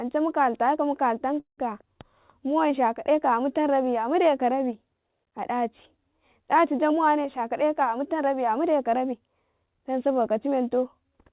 teka mu gamatankaya muwane shaka deka mutan rabi ya mudai ka rabi a ɗaci, ɗaci jan mu wana shaka deka ya muteka rabi mu daika rabi dan saboka ci mentau